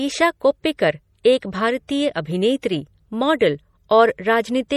ईशा कोप्पिकर एक भारतीय अभिनेत्री, मॉडल और राजनीतिज्ञ